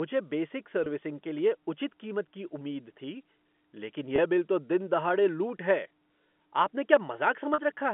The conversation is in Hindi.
मुझे बेसिक सर्विसिंग के लिए उचित कीमत की उम्मीद थी, लेकिन यह बिल तो दिन दहाड़े लूट है! आपने क्या मज़ाक समझ रखा